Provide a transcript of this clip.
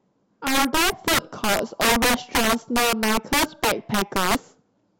are there food courts or restaurants near Michaels Backpackers